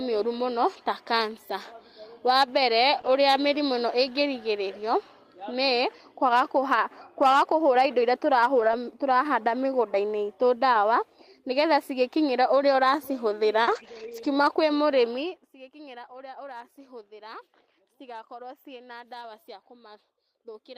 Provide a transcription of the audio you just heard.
mĩũru mũno ta cancer. Wambere ũrĩa mĩrimũ ĩno ĩngĩrigĩrĩrio, nĩ kwaga kũhũra indo iria tũrahanda mĩgũnda-inĩ itũ ndawa, nĩgetha cigĩkinyara ũrĩa ũracihũthĩra, cikĩuma kwĩ mũrĩmi cigĩkinyĩra ũrĩa ũracihũthĩra, citigakorwo ciĩna ndawa cia kũmathũkĩra